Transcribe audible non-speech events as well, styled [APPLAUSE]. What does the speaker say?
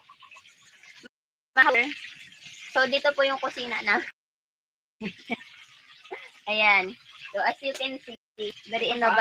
So, dito po yung kusina na. [LAUGHS] Ayan. So, as you can see, Very innovative